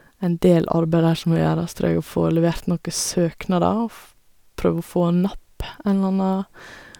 en del arbeid der som må gjøres, tror jeg, å få levert noen søknader og f prøve å få napp en eller anna